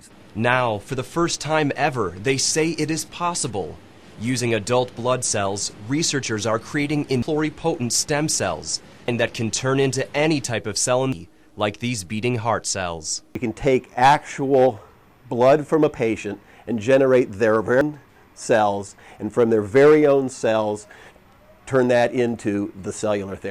Now, for the first time ever, they say it is possible. Using adult blood cells, researchers are creating induced pluripotent stem cells kind that can turn into any type of cell in body, like these beating heart cells. can take actual blood from a patient and generate their very own cells, and from their very own cells, turn that into the cellular